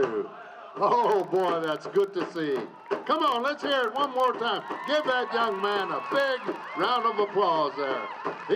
too. Oh boy, that's good to see. Come on, let's hear it one more time. Give that young man a big round of applause there.